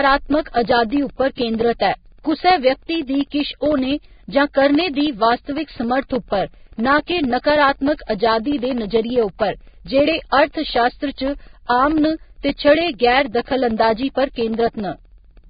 सकारात्मक अजादी उप्पर केंद्रत ऐ, कुसै व्यक्ति दी किश होने जां करने दी वास्तविक समर्थ उप्पर, नां के नकारात्मक अजादी दे नजरिये उप्पर, जेह्‌‌ड़े अर्थशास्त्र च आम न ते छड़े गैर दखलअंदाजी पर केंद्रत न।